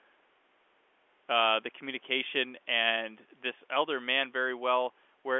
uh, the communication and this elder man very well. Where